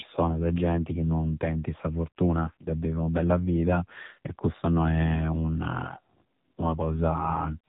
persoasa e genti ca non teinti sa forutna de bivi ua bella vida e cussu non è un, ua cosa